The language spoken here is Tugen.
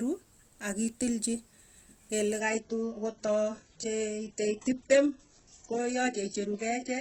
ak itilchi kele kaitu akot too cheite tiptem koyache icheru kechee